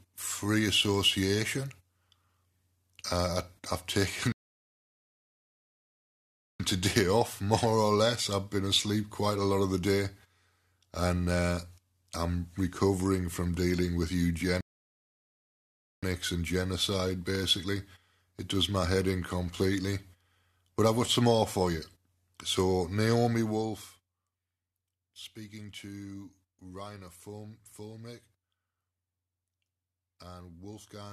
Free Association. Uh, I, have taken today off, more or less. I've been asleep quite a lot of the day, and uh, I'm recovering from dealing with eugenics and genocide, basically. It does my head in completely. But I've got some more for you. So, Naomi Wolf speaking to Reiner Fuellmich and Wolfgang